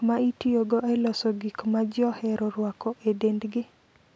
ma itiyogo e loso gik ma ji ohero rwako e dendgi.